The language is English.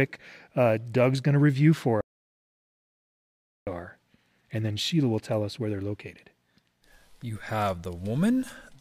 uh, Doug's going to review for are, and then Sheila will tell us where they're located. You have the woman,